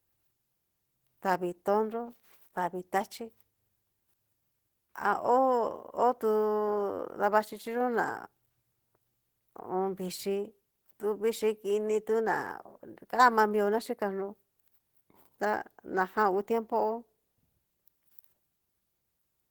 davii tonro, davii tachi a ho otu davaxhichi yó tu ná, ho o on, vixhii tu vixhi kini tu ná kama mió na xhikanó ta najan ngu tiempo.